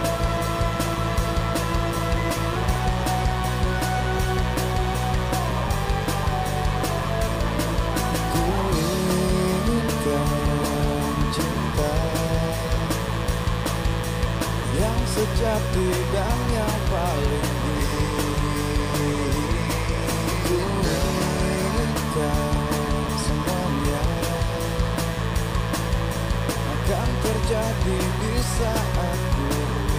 sejati dan yang paling terjadi di saat